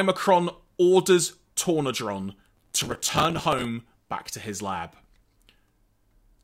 Primacron orders Tornadron to return home back to his lab.